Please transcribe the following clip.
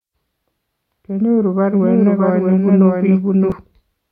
kianyoru baruet ne goi nebunu biik chu